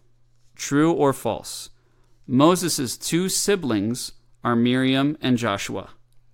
True or false? Moses' two siblings are Miriam and Joshua.